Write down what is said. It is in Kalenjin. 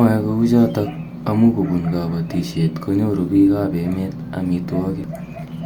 kouchotok amu kobun kabatishet konyoru biik ab emet amitwogik